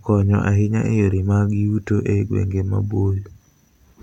konyo ahinya e yore mag yuto e gwenge maboyo